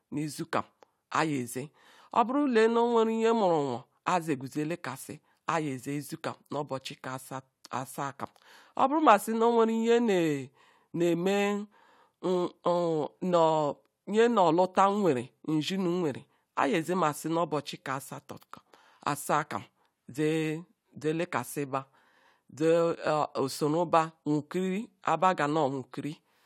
izu kam ayi-ezeh oburu lee bu owere nye muru nwoh zebu zelekasi ayi-zeh zeh uzukam obosi kah asah kam oburu masi nrere nyene-emeh nyeno-luta nweri nzi nu nwere iyezemasi nu obochi kah asator asah kam zezeleka-si bah bah isoro bah nkiri nhebaga noh owu nkliri